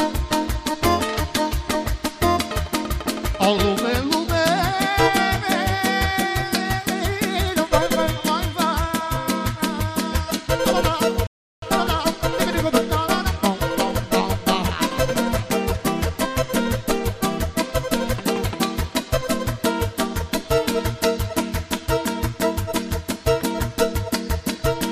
O lume, lume Vai, vai, vai, vai Da